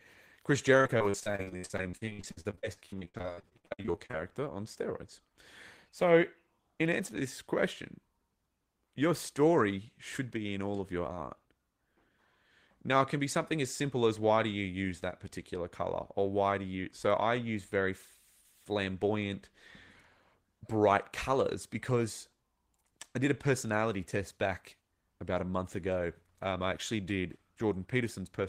Chris Jericho was saying this same thing. He says the best gimmicks are, are your character on steroids. So, in answer to this question, your story should be in all of your art. Now, it can be something as simple as why do you use that particular color? Or why do you. So, I use very flamboyant, bright colors because I did a personality test back about a month ago. Um, I actually did Jordan Peterson's